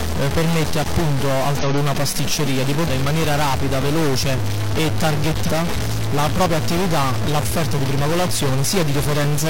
eh, permette appunto al o di una pasticceria di poter in maniera rapida, veloce e targettizzata la propria attività, la offerta di prima colazione sia di referenze